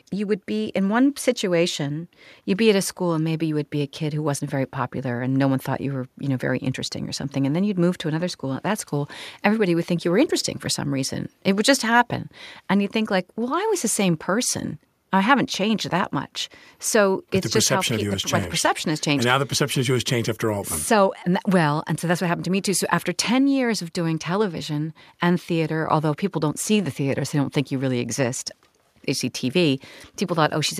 You would be in one situation, you'd be at a school, and maybe you would be a kid who wasn't very popular, and no one thought you were, you know, very interesting or something. And then you'd move to another school. At that school, everybody would think you were interesting for some reason. It would just happen, and you'd think like, well, I was the same person I haven't changed that much. So but it's the just perception how pe- of you has the, changed. the perception has changed. And now the perception of you has changed after Altman. So and that, well, and so that's what happened to me too. So after ten years of doing television and theater, although people don't see the theater, so they don't think you really exist they see TV, people thought, oh, she's